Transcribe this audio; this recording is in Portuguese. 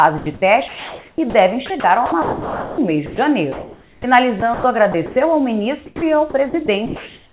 fase de teste e devem chegar ao Amazonas no mês de janeiro. Finalizando, agradeceu ao ministro e ao presidente